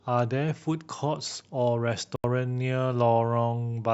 are there food courts or restaurant near Lorong